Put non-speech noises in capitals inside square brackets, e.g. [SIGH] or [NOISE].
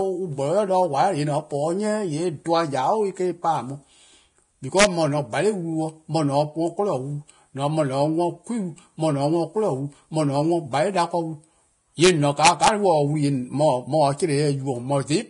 or :gborlubo :wai' :yee' :mor :on po 'de 'ni :yee' eh dhoan :yabu' :yabo''weh eh-: kpa a on, because an po wlu 'suh, mor an po 'kwinehbo: wlu, mor an 'worn 'kwi-wlu-dih, an 'worn 'kwinehbo wlu-dih, mor an 'worn 'dakor' :wlu 'sluh, :yee' :on :ne 'o 'weh, :ka on taa wlu [HESITATION] :or se-a 'chlee-deh yubo: :mor no :zai' :or